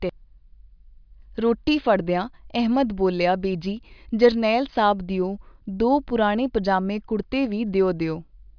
ਰੋਟੀ ਫੜਦੀਆਂ ਅਹਿਮਦ ਬੋਲਿਆ, ਬੇਜੀ ਜਰਨੈਲ ਸਾਬ ਦਿਓ ਦੋ ਪੁਰਾਣੇ ਪਜਾਮੇ ਕੁੜਤੇ ਵੀ ਦਿਓ ਦਿਓ.